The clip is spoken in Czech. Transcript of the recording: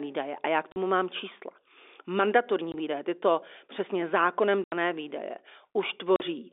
výdaje. A já k tomu mám čísla. Mandatorní výdaje, tyto přesně zákonem dané výdaje, už tvoří